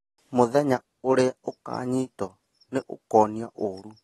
Mũthenya ũrĩa ũkanyitwo nĩ ũkonio ũũru